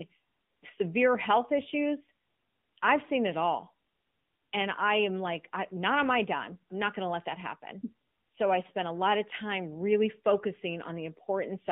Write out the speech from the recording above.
severe health issues. I've seen it all. And I am like, I, not on my dime. I'm not going to let that happen. So I spent a lot of time really focusing on the importance